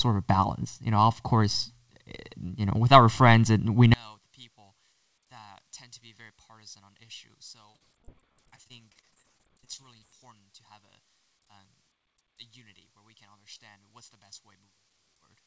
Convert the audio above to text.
sort of balance. You know, of course, eh, you know, with our friends and we know the people that tend to be very partisan on issues. So I think it's really important to have a, um, a unity where we can understand what's the best way moving forward.